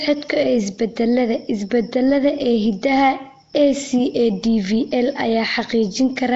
ee isbeddellada (isbeddellada) ee hiddaha ACADVL ayaa xaqiijin kara